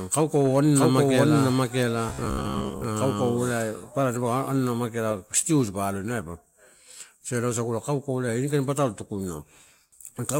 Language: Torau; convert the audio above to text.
Kaukau anu nala mageala kaukau ela papara dipaua ani nala mageala stew dipa aloina aiba. Ela uasagula kaukau ini patalo tukuinau.